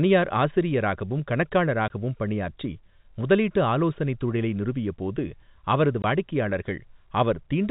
தனியார் ஆசிரியராகவும் கணக்காளராகவும் பணியாற்றி முதலீட்டு ஆலோசனை தொழிலை நிறுவியபோது, அவரது வாடிக்கையாளர்கள், அவர்